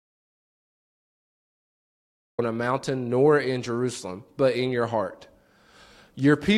on a mountain nor in Jerusalem, but in your heart. Your people